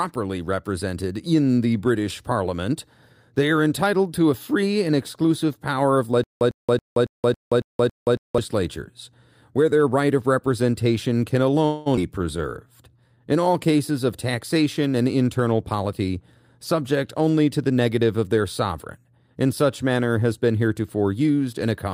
properly represented in the British Parliament, they are entitled to a free and exclusive power of legislatures, where their right of representation can alone be preserved in all cases of taxation and internal polity, subject only to the negative of their sovereign, in such manner has been heretofore used and